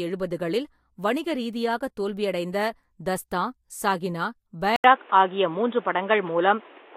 எழுபதுகளில் வணிக ரீதியாக தோல்வியடைந்த 'தஸ்தான் ', 'சாகினா', 'பைராக்' ஆகிய மூன்று படங்கள் மூலம்